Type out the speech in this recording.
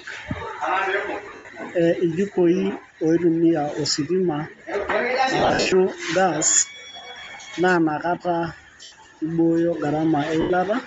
iljikoi oitumia ositima arashu gas. naa inakata eibooyo garama eilata.